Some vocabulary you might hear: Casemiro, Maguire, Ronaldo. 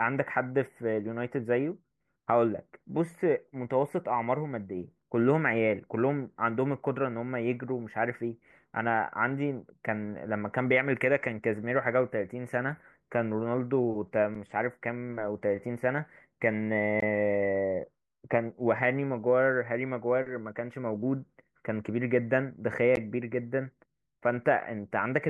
عندك حد في اليونايتد زيه هقول لك بص متوسط اعمارهم قد ايه كلهم عيال كلهم عندهم القدره ان هم يجروا مش عارف ايه انا عندي كان لما كان بيعمل كده كان كازيميرو حاجه و30 سنه كان رونالدو تا- مش عارف كام و30 سنه كان آه، كان وهاني ماجوار هاري ماجوار ما كانش موجود كان كبير جدا دخية كبير جدا فانت انت عندك